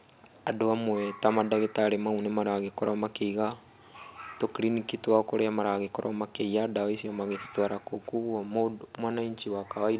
andũ amwe ta mandagĩtarĩ mau nĩ maragĩkorwo makĩiga tũkiriniki twao kũrĩa maragĩkorwo makĩiya ndawa icio magĩcitwaraga kũu koguo mwananchi wa kawaida